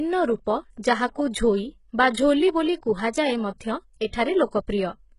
ଭିନ୍ନରୂପ, ଯାହାକୁ ଝୋଇ ବା ଝୋଲି ବୋଲି କୁହାଯାଏ ମଧ୍ୟ ଏଠାରେ ଲୋକପ୍ରିୟ